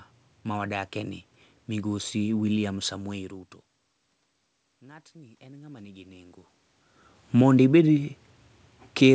mawa dakeni migosi william Ruto, ngatni en ng'ama ni gi nego ,mondo ibed ker